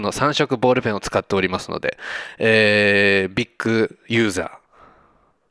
の3色ボールペンを使っておりますので、えー、ビッグユーザー